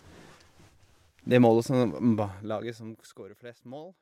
Det målet somem mbah laget som skårer flest mål,